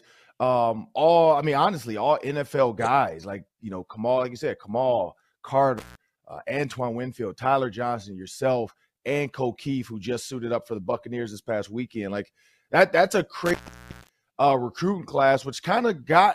um, all I mean, honestly, all NFL guys like you know Kamal, like you said, Kamal Carter, uh, Antoine Winfield, Tyler Johnson, yourself, and Kieft, who just suited up for the Buccaneers this past weekend. Like that. That's a crazy uh, recruiting class, which kind of got